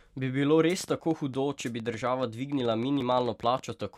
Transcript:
Bi bilo res tako hudo, če bi država dvignila minimalno plačo tako,